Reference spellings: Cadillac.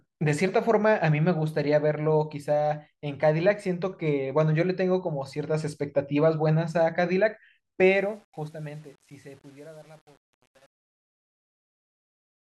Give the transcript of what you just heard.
de cierta forma, a mí me gustaría verlo quizá en Cadillac. Siento que, bueno, yo le tengo como ciertas expectativas buenas a Cadillac, pero justamente si se pudiera dar la posibilidad de dos latinoamericanos,